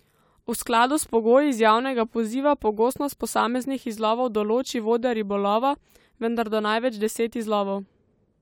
V skladu s pogoji iz javnega poziva pogostost posameznih izlovov določi vodja ribolova, vendar do največ deset izlovov.